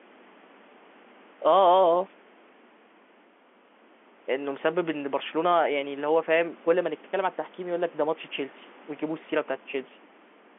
اه اه اه انه مسبب ان برشلونه يعني اللي هو فاهم كل ما نتكلم على التحكيم يقول لك ده ماتش تشيلسي ويجيبوا السيره بتاعت تشيلسي